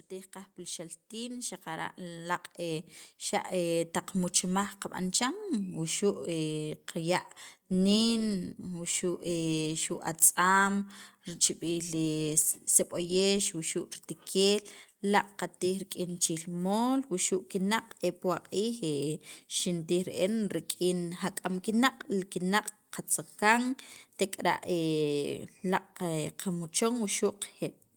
qach'itij qaj pil xaltin xaqara' laaq' xa' taq muchmaj qab'an chiran wuxu' qaya' niin, wuxu' xu' atza'm richib'iil li seb'oyex, wuxu' ritikeel laaq' qatij rik'in chilmol wuxu' kinaq' e puwaq'iij xintij re'en rik'in jak'am kinaq', li kinaq' qatzakan teka'ar' laaq' kamuchon wuxu' qe